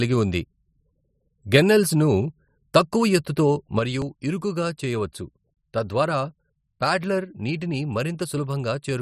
కలిగి ఉంది, గన్నెల్స్ ను తక్కువ ఎత్తుతో మరియు ఇరుకుగా చేయవచ్చు, తద్వారా ప్యాడ్లర్ నీటిని మరింత సులభంగా